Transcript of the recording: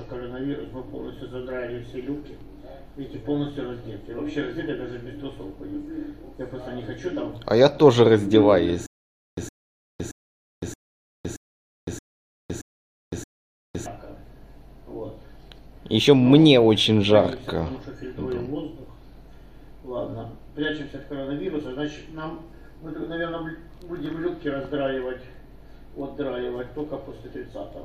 коронавирус. Мы ну, полностью задрали все люки. Видите, полностью раздет. Я вообще раздет, я даже без трусов пою. Я просто не хочу там... А я тоже раздеваюсь. жарко. Вот. Еще Но ну, мне очень жарко. Потому что фильтруем да. воздух. Ладно. Прячемся от коронавируса, значит нам... Мы, наверное, будем люки раздраивать, отдраивать только после 30-го.